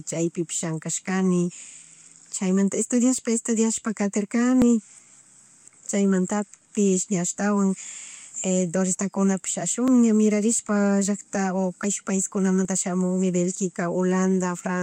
chaypipish llankashkani chaymanta estudiashpa, estudiashpa katirkani chaymantapish ña ashtawan tursitakunapish ashuwan ña mirarishpa llackta o kayshuk paiskunamanta shamum Belgica, Holanda,